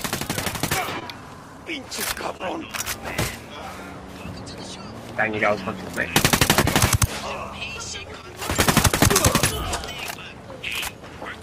I need all sorts of